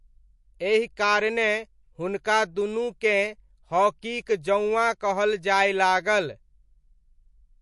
एहि कारणेँ हुनका दुनूकेँ हॉकीक जौआँ कहल जाय लागल।